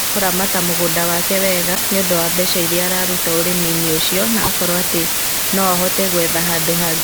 kũramata mũgũnda wake wega nĩũndũ wa mbeca iria ararũta ũrĩmi-inĩ ũcio na agakorwo atĩ noahote gwetha handũ hangĩ